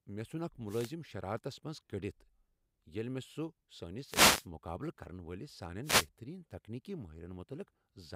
مےٚ ژھن اکھ ملٲزم شرارتس منز کٔڑتھ ییٚلہ مےٚ سہُ سٲنس أکس مقابلہٕ کرن وٲلس سانین بہترین تکنیکی ماہرن متعلق